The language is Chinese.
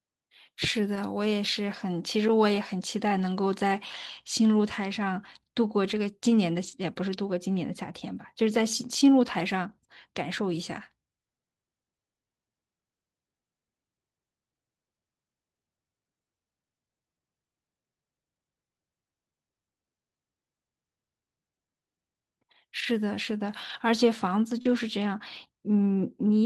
是的，我也是很，其实我也很期待能够在新露台上度过这个今年的，也不是度过今年的夏天吧，就是在新新露台上感受一下。是的，是的，而且房子就是这样，嗯，你